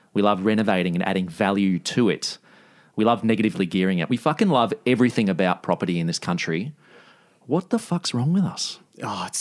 We love renovating and adding value to it. We love negatively gearing it. We fucking love everything about property in this country. What the fuck's wrong with us? oh, it's